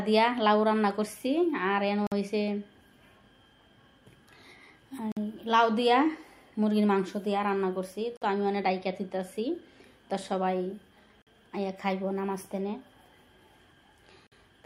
দিয়া লাউ রান্না করছি আর এন ওই যে লাউ দিয়া মুরগির মাংস দিয়া রান্না করছি তো আমি অনেক মানে ডাইকা দিতেছি তো সবাই আইয়া খাইব মাছ তেনে তো